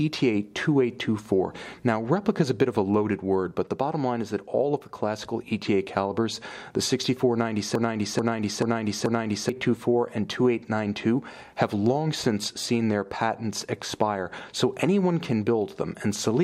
ETA 2824. Now, replica is a bit of a loaded word, but the bottom line is that all of the classical ETA calibers, the 6497, 2824, and 2892, have long since seen their patents expire, so anyone can build them. And and Sellita